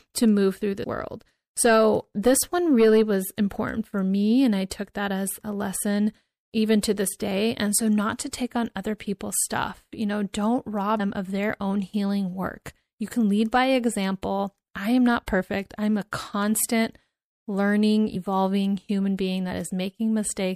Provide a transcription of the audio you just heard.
to move through world. So, this one really was important for me. And I took that as a lesson even to this day. And so, not to take on other people's stuff, you know, don't rob them of their own healing work. You can lead by example. I am not perfect. I'm a constant learning, evolving human being that is making mistakes,